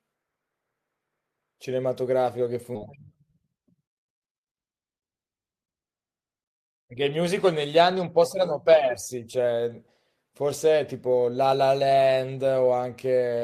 cinematografico che funziona. Perché i musical negli anni un po' si erano persi, cioè forse tipo La La Land o anche,